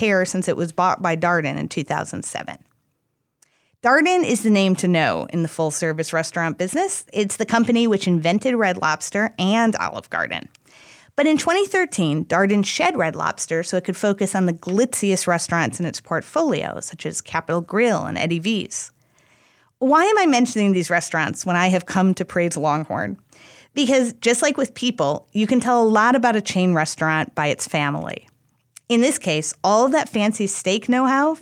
tear since it was bought by Darden in 2007. Darden is the name to know in the full service restaurant business. It's the company which invented Red Lobster and Olive Garden. But in 2013, Darden shed Red Lobster so it could focus on the glitziest restaurants in its portfolio, such as Capital Grille and Eddie V's. Why am I mentioning these restaurants when I have come to praise Longhorn? Because just like with people, you can tell a lot about a chain restaurant by its family. In this case, all of that fancy steak know how